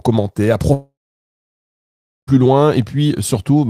commenter, approfondir plus loin. Et puis surtout, bah